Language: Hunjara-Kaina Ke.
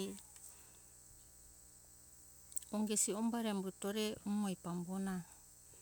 ongesi ombari amo umbutore umoi pambona